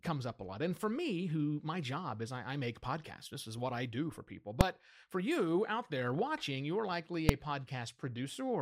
comes up a lot. And for me, who my job is I, I, make podcasts. This is what I do for people. But for you out there watching, you're likely a podcast producer or